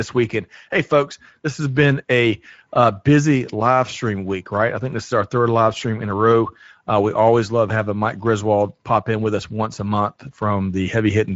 this weekend. Hey, folks, this has been a uh, busy live stream week, right? I think this is our third live stream in a row. Uh, we always love having Mike Griswold pop in with us once a month from the heavy hitting